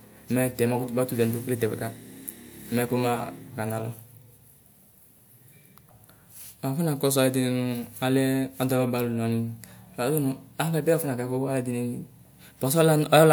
mɛɛ tɛɛ makutu gbɔ nu tuvie nu kogbə tɛkuɛ kamɛ kɔmaɣanalo. Nafɔna kɔsu aluɛdini nu alɛɛ aɖualɔ. baluonewami pase nuu afədaƒa nalɛdini. Pasedu alu